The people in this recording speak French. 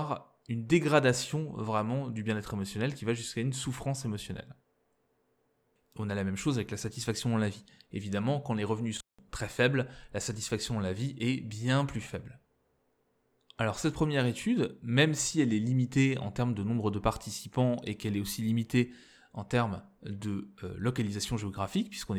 une dégradation vraiment du bien-être émotionnel qui va jusqu'à une souffrance émotionnelle. On a la même chose avec la satisfaction en la vie. Évidemment, quand les revenus très faibles, la satisfaction en la vie est bien plus faible. Alors cette première étude, même si elle est limitée en termes de nombre de participants et qu'elle est aussi limitée en termes de euh, localisation géographique, puisqu'on